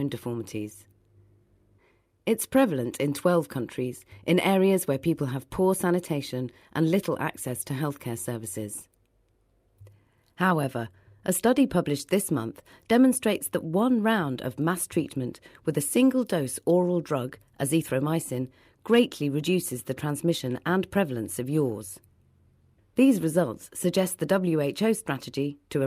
deformities. It's prevalent in 12 countries, in areas where people have poor sanitation and little access to healthcare services. However, a study published this month demonstrates that one round of mass treatment with a single dose oral drug, azithromycin, greatly reduces the transmission and prevalence of yaws. These results suggest the WHO strategy to